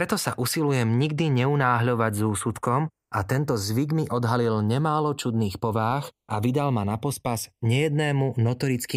Preto sa usilujem nikdy neunáhľovať s úsudkom a tento zvyk mi odhalil nemálo čudných povách a vydal ma na pospas nejednému notoricky